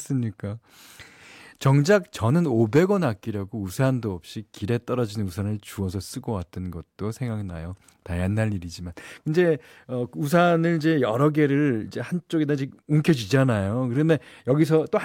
샀으니까. 정작 저는 500원 아끼려고 우산도 없이 길에 떨어진 우산을 주워서 쓰고 왔던 것도 생각나요. 다 옛날 일이지만. 이제, 어, 우산을 이제 여러 개를 이제 한쪽에다 이 움켜쥐잖아요. 그런데 여기서 또